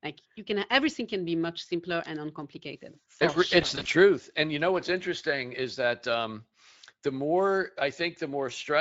Like, you can, everything can be much simpler and uncomplicated. It, sure. It's the truth. And you know, what's interesting is that, um, the more I think the more stress